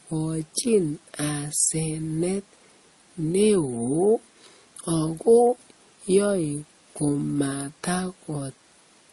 kokochin asenet neoo ak ko yoee komatakotesta.